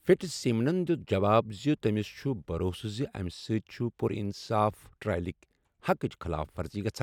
Fitzsimmons دِیُت جواب زِ تٔمِس چھُ بَروسہٕ زِ امہِ سۭتۍ چھِ پُر اِنصاف ٹرائلٕک حقٕچ خٕلاف ورزی گژھان